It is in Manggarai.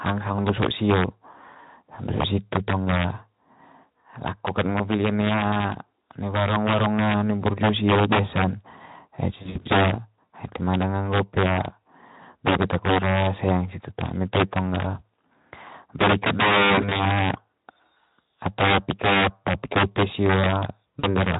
Hang saung ndusuk sio, saung ndusuk situ tong gah lako ked ngo weli one one warung warung burjo sio biasa'n. Ai ce jogja ai toe ma danga nggo pe do keta keluar seng situ tong. Eme toe tong ga weli ked one one ata pika apa pika ute sio donde'r lako